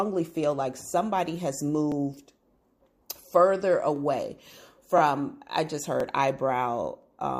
feel like somebody has moved further away from I just heard eyebrow